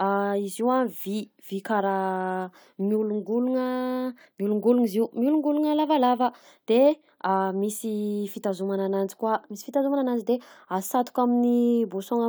izy io a vy, vy karaha miolongologna miolongologna izy io, miolongologna lavalava de misy fitazomana ananjy koa, misy fitazomana ananjy de asatoka amin'ny bouchon-gna